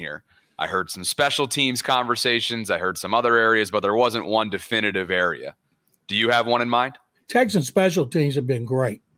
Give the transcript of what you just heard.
here? I heard some special teams conversations. I heard some other areas, but there wasn't one definitive area. Do you have one in mind? Texan special teams have been great.